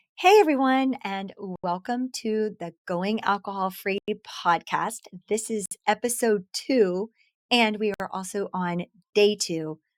Hey everyone, and welcome to the Going Alcohol Free podcast. This is episode two, and we are also on day two